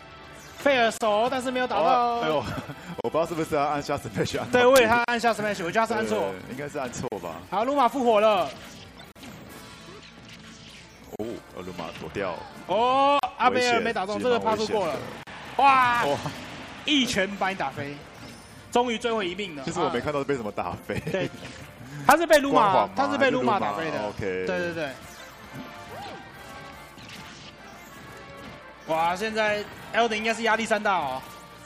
贝尔手，但是没有打到。哎呦！我不知道是不是要按下 space，对我也他按下 space，我 g u 是按错，应该是按错吧。好，鲁马复活了。哦，阿卢马躲掉。哦，阿贝尔没打中，这个 p a 过了。哇！一拳把你打飞，终于追回一命了。其实我没看到是被什么打飞。对，他是被鲁马，他是被鲁马打飞的。OK，对对对。哇，现在 e l d e n 应该是压力山大哦。